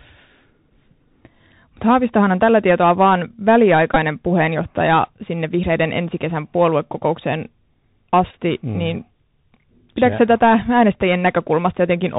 Haavistohan on tällä tietoa vaan väliaikainen puheenjohtaja sinne vihreiden ensikesän puoluekokoukseen asti, mm. niin Pidätkö se tätä äänestäjien näkökulmasta jotenkin